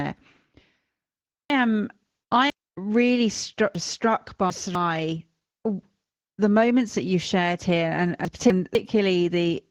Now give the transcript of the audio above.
there. I am really stru- sort of struck by the moments that you've shared here, and and particularly the